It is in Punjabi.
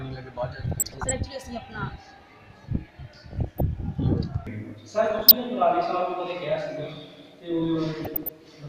ਟ੍ਰੇਨਿੰਗ ਲੱਗੇ ਬਾਅਦ ਚ ਸਰ ਐਕਚੁਅਲੀ ਅਸੀਂ ਆਪਣਾ ਸਰ ਤੁਸੀਂ ਨੇ ਪੁਰਾਣੇ ਸਾਹਿਬ ਨੂੰ ਕਦੇ ਕਿਹਾ ਸੀਗਾ ਤੇ ਉਹ